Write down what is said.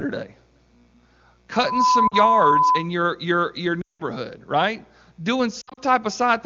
Saturday, cutting some yards in your, your, your neighborhood, right? Doing some type of side